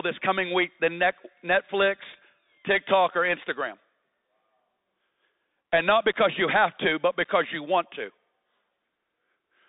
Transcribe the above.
this coming week than Netflix, TikTok, or Instagram. And not because you have to, but because you want to.